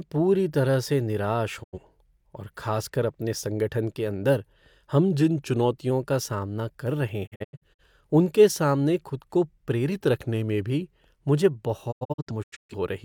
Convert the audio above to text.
पूरी तरह से निराश और खास कर अपने संगठन के अंदर हम जिन चुनौतियों का सामना कर रहे हैं उनके सामने खुद को प्रेरित रखने में भी मुझे बहुत मुश्किल हो रही